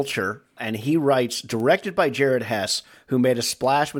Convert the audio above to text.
Vulture and he writes, directed by Jared Hess, who made a splash with